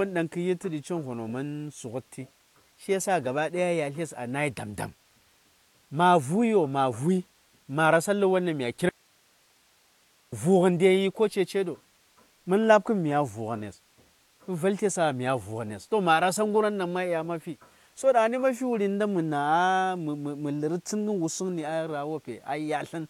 yo dang kə yir tə ɗi chongvon wo man sughədti shiyasa gaba daya yasles a nai dam-dam. Ma vu:i yo-ma vu:i. Ma rasa ləbyo ɗaŋ mya kir Vu:ghən de yi ko ceceɗo. Mən la:bkən mya vu:gənes, nə valtesa mya vu:gənes, to ma rasa gərwon ɗaŋ ma ɗya ma fi. To ɗaŋni ma fi wuri nda mə na, mə-mə-mə ndər tsəngən wopən a ra: wope, a yaslən.